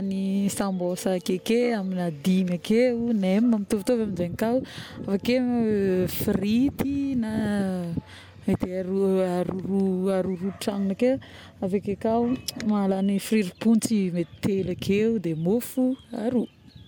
malagny amina sambosa akeke amina dimy ake nem mitovitovy amizegny ka avikeo frity na mety aroa, aroa, aroaroa tragnony ake, avekeo kao malagny frire pontsy mety telo akeo de mofo aroa